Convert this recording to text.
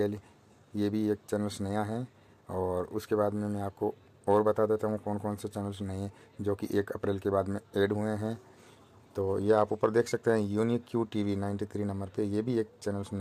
खेल ये भी एक चैनल्स नया है और उसके बाद में मैं आपको और बता देता हूँ कौन कौन से चैनल्स नए जो कि एक अप्रैल के बाद में ऐड हुए हैं तो ये आप ऊपर देख सकते हैं unique Q T V ninety three number पे ये भी एक चैनल